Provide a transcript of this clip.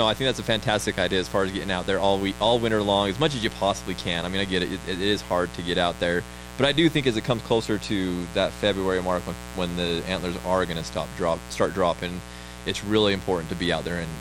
no, I think that's a fantastic idea as far as getting out there all we all winter long, as much as you possibly can. I mean, I get it; it, it is hard to get out there, but I do think as it comes closer to that February mark when, when the antlers are going to stop drop start dropping, it's really important to be out there and,